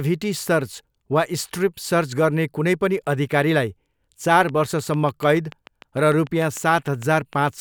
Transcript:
cavity search वा strip search गर्ने कुनै पनि अधिकारीलाई चार वर्षसम्म कैद र रुपियाँ सात हजार पाँच